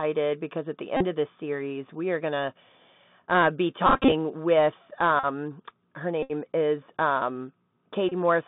excited because at the end of this series, we are going to uh, be talking with um, her name is um, Katie Morris